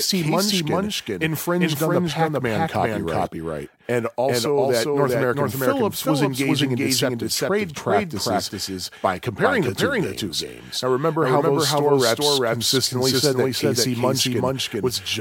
that KC Munchkin infringed on the Pac Man copyright, and also that North American Philips was engaging in deceptive trade practices by comparing the two games. Now, remember how those store reps consistently said that KC Munchkin was just